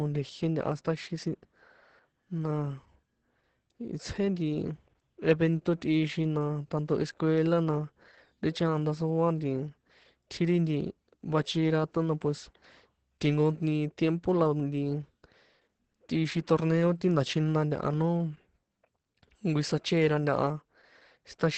nonte jié ntaha siṭaxin sin la itsjé evento tꞌixin, na tanto escuela, na ti chaandasoa nti tjiri nti bachillerato na pues, ti nko tiempo la nti tꞌixin torneo ti nda̱chjina ntaha, no huisachera ntaha sitaxin